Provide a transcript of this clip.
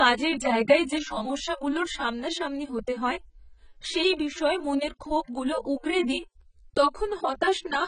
কাজের জায়গায় যে সমস্যাগুলোর সামনাসামনি হতে হয় সেই বিষয়ে মনের ক্ষোভগুলো উগরে দিই, তখন হতাশ না